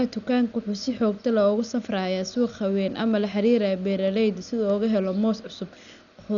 dukaanka wuxuu si joogto ah ugu safrayaa suuqa weyn ama la xiriiraa beeraley si uu uga helo moos cusub,